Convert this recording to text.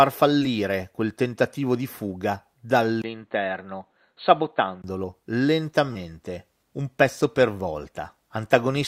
fallire quel tentativo di fuga dall'interno, sabotandolo lentamente, un pezzo per volta antagonista